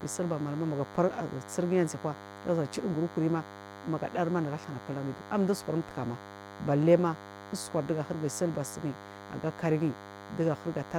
ga silba malgin gapuwa cirgin azeya akwa gazan chidin gri aku rigin akirima maga dari ma nagu a tharna pulagu idu anda balle ma usukwar diga silba sugin aga kharingin diga hirga